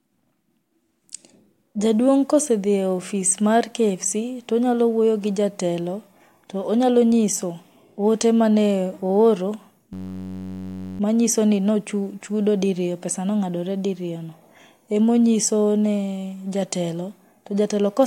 Jaduong kosedhi e ofis mar KFC, to onyalo wuoyo gi jatelo to onyalo nyiso ote mane ooro manyiso ni nochudo diriyo pesa nong'adore diriyono, emonyiso ne jatelo to jatelo